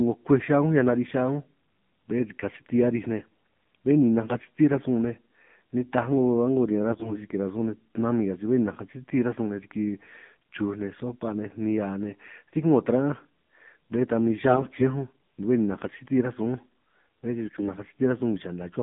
'ngo kwej cha unj, ñan nari'ij cha unj bé kasiti arij nej bé ninanj kasiti ranj sunj nej, nitaj a'ngo a'ngo riñan rasun si kiran sun nej tnami si bé ninanj kasiti ranj sun nej, riki chu nej sopa nej nihia nej riki 'ngo taran'anj bé ta min cha unj, chiñán unj bé ninanj kasiti ranj suun bé ninanj kasiti ranj sun kwi chana rruhua